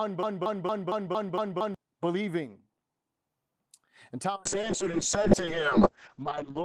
believing. And Thomas answered and said to him, My